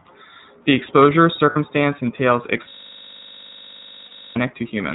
The exposure circumstance entails exposures carcinogenic to humans.